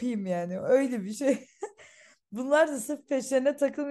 yapayım yani. Öyle bir şey. Bunlar da sırf peşlerine takılmayayım